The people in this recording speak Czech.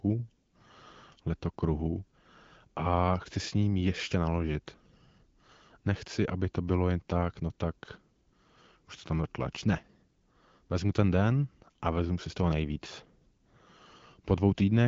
roku, letokruhu a chci s ním ještě naložit. Nechci, aby to bylo jen tak, no tak už to tam dotlač. Ne. Vezmu ten den a vezmu si z toho nejvíc. Po dvou týdnech